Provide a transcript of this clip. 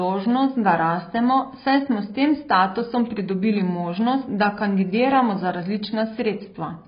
priložnost, da rastemo, saj smo s tem statusom pridobili možnost, da kandidiramo za različna sredstva.